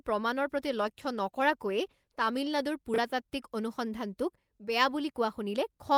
প্ৰমাণৰ প্ৰতি লক্ষ্য নকৰাকৈয়েই তামিলনাডুৰ পুৰাতাত্ত্বিক অনুসন্ধানটোক বেয়া বুলি কোৱা শুনিলে